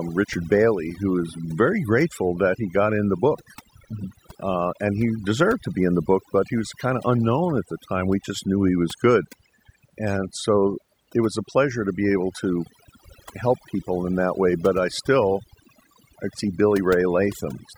richard bailey who is very grateful that he got in the book mm-hmm. uh, and he deserved to be in the book but he was kind of unknown at the time we just knew he was good and so it was a pleasure to be able to help people in that way. But I still, I'd see Billy Ray Latham. He's